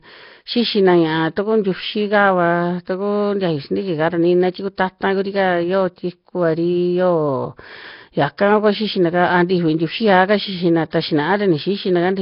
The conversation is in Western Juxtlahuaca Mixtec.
xixina ña'a taku ntiuyi'kava ta ku ntiayu sintiki'ka ra nina ti ku ta'ta kuri'ka yoo tikuari, yoo yaka kua xixina'ka, a ntifi ntiuxi yaaka xixina, ta xinaa ra ni xixina'ka